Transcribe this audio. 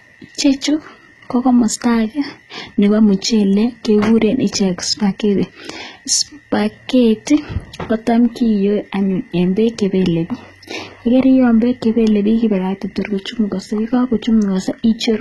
Icheju ko komosta age nebo muchelek, kiguren ichek spagheti. Spagheti kotam kiyoe anyun en beek che bele biik, igere yon beek che belebiik ibakate tor kochumukoso, ye kagochumukoso iicheru